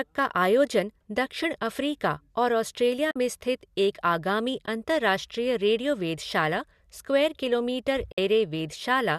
का आयोजन दक्षिण अफ़्रीका और ऑस्ट्रेलिया में स्थित एक आगामी अंतर्राष्ट्रीय रेडियो वेधशाला, स्क्वेयर किलोमीटर एरे वेधशाला